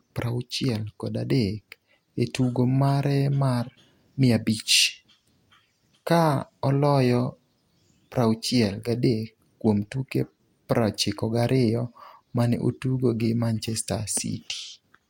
363 e tugo mare mar 500, ka oloyo 63 kuom tuke 92 mane otugo gi Manchester City.